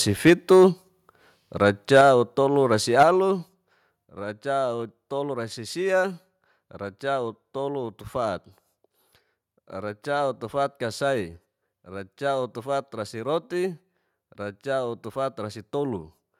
racautolurasilim, racautoluresionan, racautoluresifitu, racautoluresialu, racautoluresisia, racutufatresikasai, racautufatresiroti, racautufatresitolu